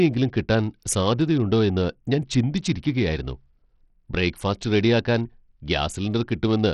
എങ്ങനെയെങ്കിലും കിട്ടാൻ സാധ്യതയുണ്ടോ എന്ന് ഞാൻ ചിന്തിച്ചിരിക്കുകയായിരുന്നു . ബ്രേക്ക് ഫാസ്റ്റ് റെഡി ആക്കാൻ ഗ്യാസ് സിലിണ്ടർ കിട്ടുമെന്ന്